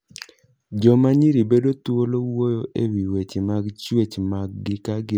Joma nyiri bedo thuolo wuoyo ewi weche mag chuech mag gi ka gi